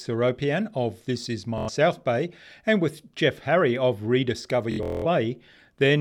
Seropian of This Is My South Bay and with Jeff Harry of Rediscover Your Play, then